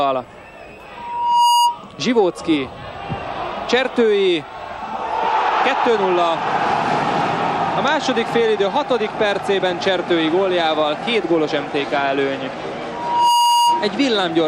Zsivócki, Csertői 2-0. A második félidő hatodik percében Csertői góljával két gólos MTK előny. Egy villámgyors